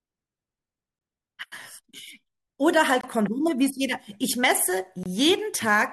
Oder halt Kondome, wie es jeder. Ich messe jeden Tag